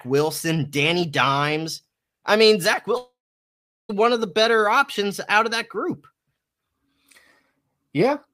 Wilson, Danny Dimes. I mean, Zach Wilson's one of the better options out of that group. Yeah,